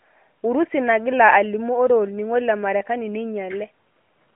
Urusi nagila alimu ore oningo o Marekani neinyale.